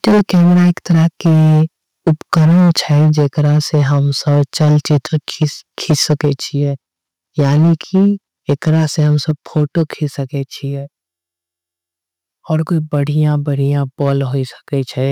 एक तरह के उपकरण छे। यानी के एकरा से हम सब फोटो खींच। सके जाय छे आऊर बढ़िया बढ़िया पल। होखे